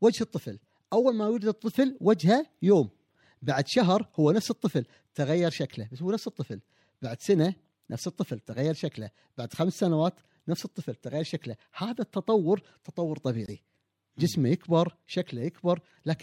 وجه الطفل أول ما ولد الطفل وجهه يوم بعد شهر هو نفس الطفل تغير شكله بس هو نفس الطفل بعد سنة نفس الطفل تغير شكله بعد خمس سنوات نفس الطفل تغير شكله هذا التطور تطور طبيعي جسمه يكبر شكله يكبر لكن